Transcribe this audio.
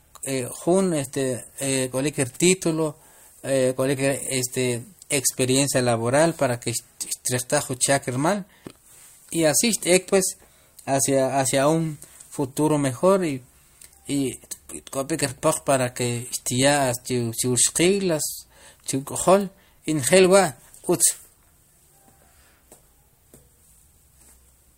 jun este e k'olik rtítulo k'olik este experiencia laboral para ke xtriq taj jun chaak rmal i asi xt'ek pwes hacia un futuro mejor i xtk'ob'ik rpoq para ke xtyaa chu wur xqiil chu rk'jol i njel wa' utz.